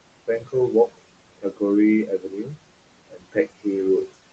Frankel Walk Tagore Avenue and Peck Hay Road